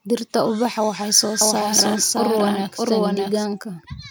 Dhirta ubaxa waxay soo saaraan ur wanaagsan deegaanka.